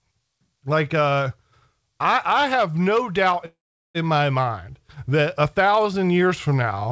like, uh, I I have no doubt in my mind that a thousand years from now,